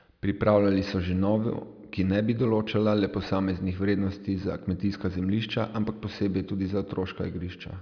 Pripravljali so že novo, ki ne bi določala le posameznih vrednosti za kmetijska zemljišča, ampak posebej tudi za otroška igrišča.